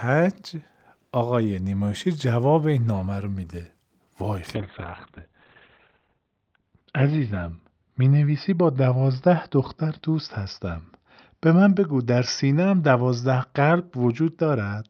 آقای نیمایشی جواب این نامه رو میده وای خیلی سخته عزیزم می نویسی با دوازده دختر دوست هستم به من بگو در سینم دوازده قلب وجود دارد